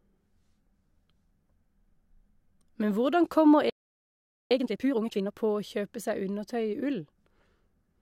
Men hvordan kommer egentlig pur unge kvinner på å kjøpe seg undertøy i ull?